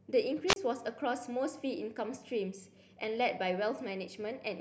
the increase was across most fee income streams and led by wealth management and